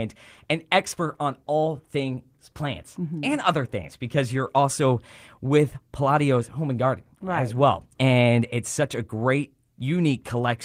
an expert on all things plants mm-hmm. and other things because you're also with Palladio's Home and Garden right. as well. And it's such a great unique collection